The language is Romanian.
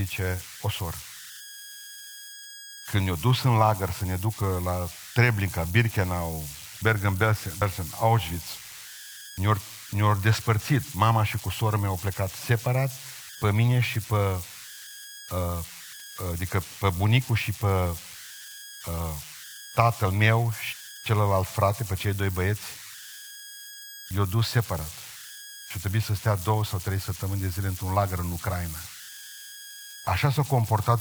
zice, o soră. Când ne-o dus în lagăr să ne ducă la Treblinka, Birkenau, Bergen-Belsen, Auschwitz, ne-au ne-au despărțit. Mama și cu sora mea au plecat separat, pe mine și pe, uh, uh, adică pe bunicul și pe uh, tatăl meu și celălalt frate, pe cei doi băieți, i-au dus separat. Și trebuie să stea două sau trei săptămâni de zile într-un lagăr în Ucraina. Așa s-au comportat